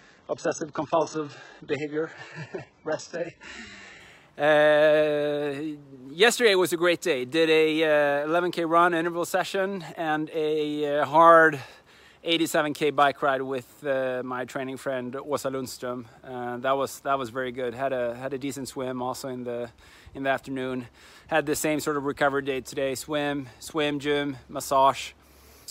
obsessive compulsive behavior, rest day. Uh, yesterday was a great day. Did a 11k uh, run interval session and a uh, hard 87k bike ride with uh, my training friend Åsa Lundström. Uh, that was that was very good. Had a had a decent swim also in the in the afternoon. Had the same sort of recovery day today. Swim, swim, gym, massage,